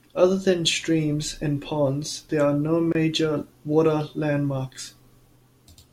Other than streams and ponds, there are no major water landmarks.